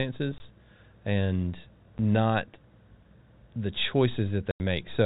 and not the choices that they make